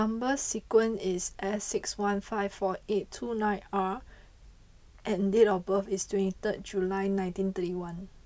number sequence is S six one five four eight two nine R and date of birth is twenty third July nineteen thirty one